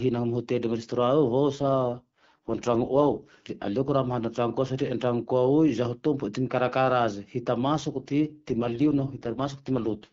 hihinany amy hotely restaurant io vao sa ho antrano ao, le aleoko raho mahandro antranoko ao satria ty antranoko ao io zaho tompony ty mikarakara aze, hita masoko ty malio hitamasoko ty maloto.